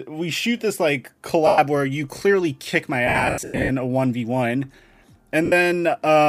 we shoot this like collab where you clearly kick my ass in a 1v1. And then